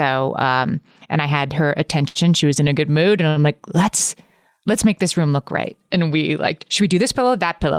so um and i had her attention she was in a good mood and i'm like let's let's make this room look right. And we like, should we do this pillow, that pillow?